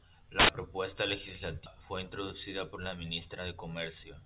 La propuesta legislativa fue introducida por la ministra de comercio,